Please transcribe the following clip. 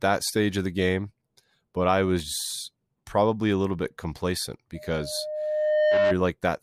that stage of the game but i was probably a little bit complacent because when you're like that